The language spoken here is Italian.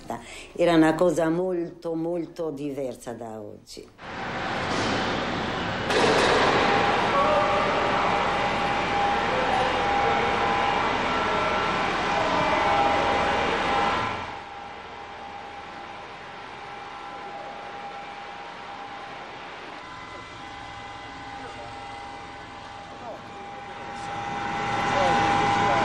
Era una cosa molto molto diversa da oggi.